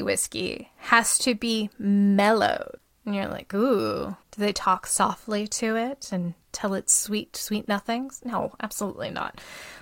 whiskey has to be mellowed. And you're like, ooh, do they talk softly to it and tell it sweet, sweet nothings? No, absolutely not.